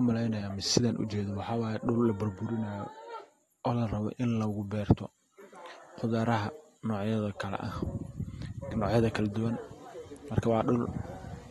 malaynayna sidan u jeedo dhul laburburinayo oo larabo in lagu beerto beeraha nocyada kala ah nocyada kala duban marka waa dhul